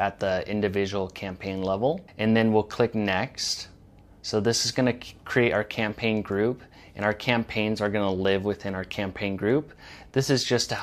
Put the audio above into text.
at the individual campaign level, and then we'll click next. So this is gonna create our campaign group, and our campaigns are gonna live within our campaign group. This is just to